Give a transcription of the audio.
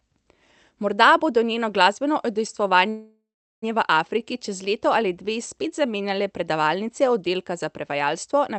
Morda bodo njeno glasbeno udejstvovanje v Afriki čez leto ali dve spet zamenjale predavalnice oddelka za prevajalstvo